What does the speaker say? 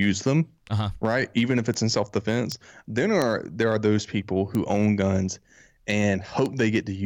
use them, uh-huh. right? Even if it's in self defense. Then there are there are those people who own guns and hope they get to